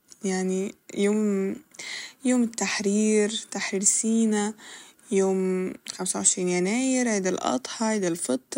يعني يوم يوم تحرير تحرير سينا يوم خمسة وعشرين يناير عيد الأضحى عيد الفطر